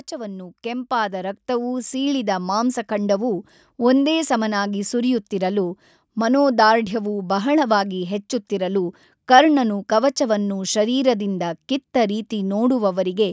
ಕವಚವನ್ನು ಕೆಂಪಾದ ರಕ್ತವೂ ಸೀಳಿದ ಮಾಂಸಖಂಡವೂ ಒಂದೇ ಸಮನಾಗಿ ಸುರಿಯುತ್ತಿರಲು ಮನೋದಾರ್ಢ್ಯವೂ ಬಹಳಯವಾಗಿ ಹೆಚ್ಚುತ್ತಿರಲು ಕರ್ಣನು ಕವಚವನ್ನು ಶರೀರದಿಂದ ಕಿತ್ತ ರೀತಿ ನೋಡುವವರಿಗೆ